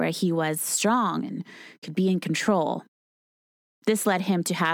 where he was strong and could be in control. This led him to have